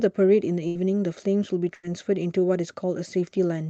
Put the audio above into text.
the parade in the evening the flames will be transferred into what is called a safety